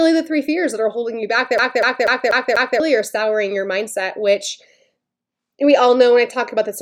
really the three fears that are holding you back that really are souring your mindset, which we all know, and I talk about this